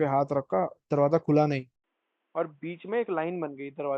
पे हाथ रखा दरवाजा खुला नहीं और बीच में एक लाइन बन गई दरवाजे